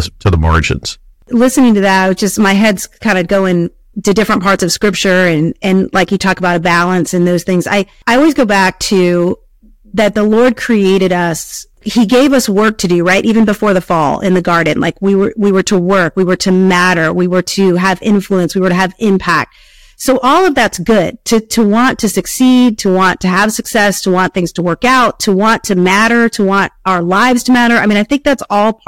to the margins listening to that i was just my head's kind of going to different parts of scripture and and like you talk about a balance and those things i i always go back to that the lord created us he gave us work to do right even before the fall in the garden like we were we were to work we were to matter we were to have influence we were to have impact so all of that's good to to want to succeed, to want to have success, to want things to work out, to want to matter, to want our lives to matter. I mean, I think that's all